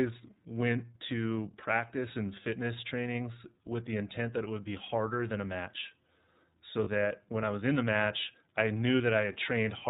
always went to practice and fitness trainings with the intent that it would be harder than a match, so that when I was in the match, I knew that I had trained